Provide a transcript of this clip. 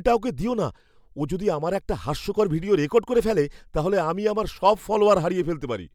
ওকে দিও না। ও যদি আমার একটা হাস্যকর ভিডিও রেকর্ড করে ফেলে, তাহলে আমি আমার সব ফলোয়ার হারিয়ে ফেলতে পারি।